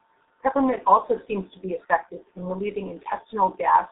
Peppermint also seems to be effective in relieving intestinal gas